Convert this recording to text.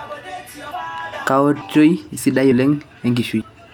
kaoitoi sidai oleng enkishui